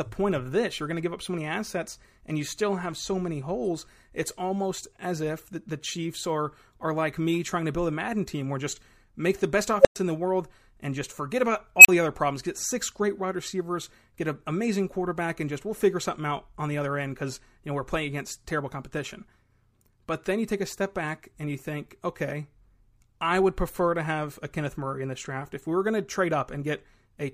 point of this? You're going to give up so many assets and you still have so many holes. It's almost as if the, the Chiefs are are like me trying to build a Madden team where just make the best offense in the world and just forget about all the other problems. Get six great wide receivers, get an amazing quarterback, and just we'll figure something out on the other end because you know we're playing against terrible competition. But then you take a step back and you think, okay, I would prefer to have a Kenneth Murray in this draft. If we were going to trade up and get a